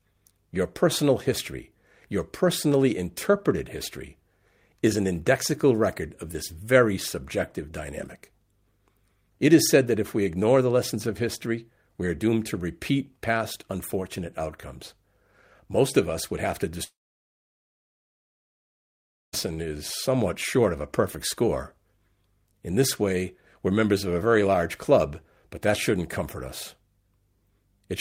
Your personal history, your personally interpreted history, is an indexical record of this very subjective dynamic. It is said that if we ignore the lessons of history, we are doomed to repeat past unfortunate outcomes. Most of us would have to lesson is somewhat short of a perfect score. In this way, we're members of a very large club, but that shouldn't comfort us. It